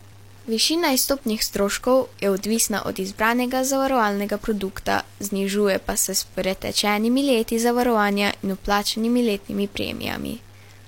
Višina izstopnih stroškov je odvisna od izbranega zavarovalnega produkta, znižuje pa se s pretečenimi leti zavarovanja in vplačanimi letnimi premijami.